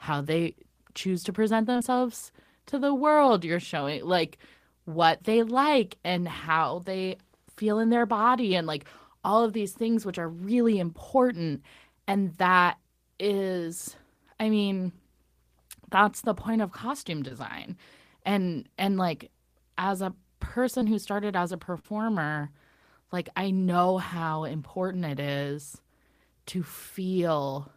how they choose to present themselves to the world. You're showing like what they like and how they feel in their body and like all of these things which are really important. And that is, I mean, that's the point of costume design. And, and like, as a person who started as a performer, like, I know how important it is to feel